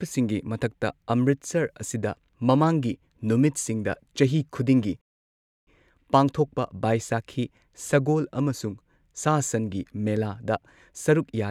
ꯆꯠꯄꯁꯤꯡꯒꯤ ꯃꯊꯛꯇ, ꯑꯃꯔꯤꯠꯁꯔ ꯑꯁꯤꯗ ꯃꯃꯥꯡꯒꯤ ꯅꯨꯃꯤꯠꯁꯤꯡꯗ ꯆꯍꯤ ꯈꯨꯗꯤꯡꯒꯤ ꯄꯥꯡꯊꯣꯛꯄ ꯕꯥꯢꯁꯥꯈꯤ ꯁꯒꯣꯜ ꯑꯃꯁꯨꯡ ꯁꯥ ꯁꯟꯒꯤ ꯃꯦꯂꯥꯗ ꯁꯔꯨꯛ